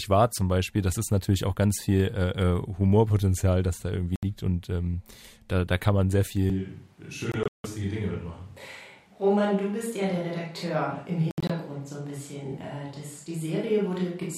war zum Beispiel, das ist natürlich auch ganz viel äh, äh Humorpotenzial, das da irgendwie liegt und ähm, da, da kann man sehr viel schöne und lustige Dinge mitmachen. Roman, du bist ja der Redakteur im Hintergrund so ein bisschen. Äh, das, die Serie wurde gezielt